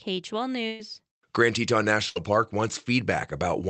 KHL News. Grand Teton National Park wants feedback about